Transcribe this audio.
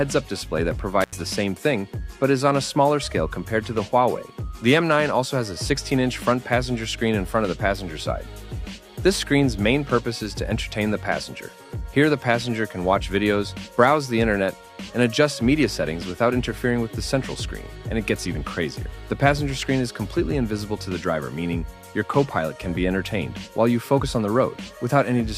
heads-up display that provides the same thing, but is on a smaller scale compared to the Huawei. The M9 also has a 16-inch front passenger screen in front of the passenger side. This screen's main purpose is to entertain the passenger, here, the passenger can watch videos, browse the internet, and adjust media settings without interfering with the central screen, and it gets even crazier. The passenger screen is completely invisible to the driver, meaning your co-pilot can be entertained while you focus on the road without any